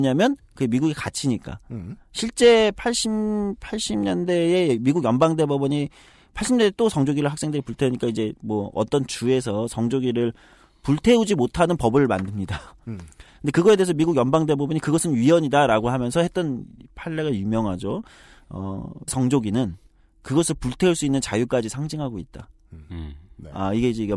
왜냐하면 그게 미국의 가치니까. 음. 실제 80 80년대에 미국 연방 대법원이 80년대 또 성조기를 학생들이 불태우니까 이제 뭐 어떤 주에서 성조기를 불태우지 못하는 법을 만듭니다. 음. 근데 그거에 대해서 미국 연방 대법원이 그것은 위헌이다라고 하면서 했던 판례가 유명하죠. 어, 성조기는 그것을 불태울 수 있는 자유까지 상징하고 있다. 음. 음. 네. 아 이게 이제